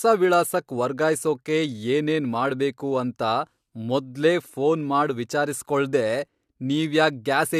ವಿಳಾಸಕ್ ವರ್ಗಾಯ್ಸೋಕೆ ಏನೇನ್ ಮಾಡ್ಬೇಕು ಅಂತ ಮೊದ್ಲೇ ಫೋನ್ ಮಾಡ್ ವಿಚಾರ್ಸ್ಕೊಳ್ದೇ ನೀವ್ಯಾಕ್ ಗ್ಯಾಸ್